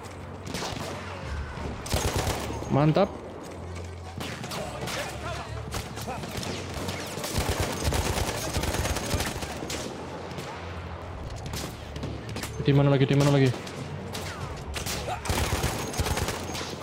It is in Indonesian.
Mantap. Di mana lagi? Di mana lagi?